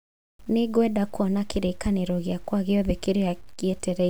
Nĩngwenda kuona kĩririkano gĩakwa gĩothe kĩrĩa kĩetereire